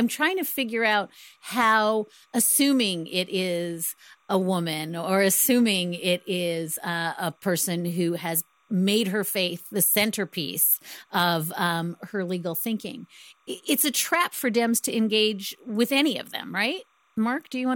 trying to figure out how, assuming it is a woman or assuming it is uh, a person who has made her faith the centerpiece of um, her legal thinking. It's a trap for Dems to engage with any of them, right? Mark, do you want